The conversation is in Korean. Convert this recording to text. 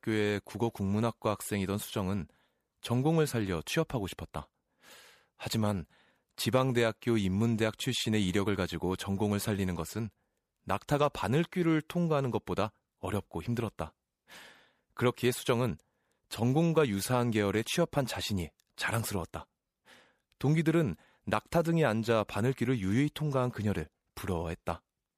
국어 국문학과 학생이던 수정은 전공을 살려 취업하고 싶었다. 하지만 지방대학교 인문대학 출신의 이력을 가지고 전공을 살리는 것은 낙타가 바늘귀를 통과하는 것보다 어렵고 힘들었다. 그렇기에 수정은 전공과 유사한 계열에 취업한 자신이 자랑스러웠다. 동기들은 낙타 등에 앉아 바늘귀를 유유히 통과한 그녀를 부러워했다.